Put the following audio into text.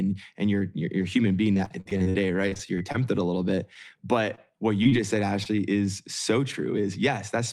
and and you're you're, you're human being at, at the end of the day, right? So you're tempted a little bit, but what you just said, Ashley, is so true. Is yes, that